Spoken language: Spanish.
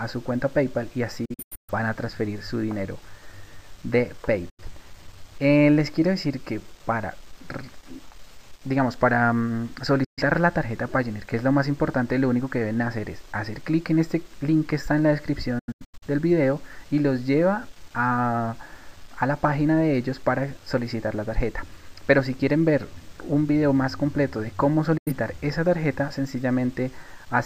a su cuenta PayPal y así van a transferir su dinero de PayPal. Eh, les quiero decir que para, digamos, para mm, solicitar la tarjeta Payoneer, que es lo más importante, lo único que deben hacer es hacer clic en este link que está en la descripción del video y los lleva a, a la página de ellos para solicitar la tarjeta. Pero si quieren ver un video más completo de cómo solicitar esa tarjeta, sencillamente hacen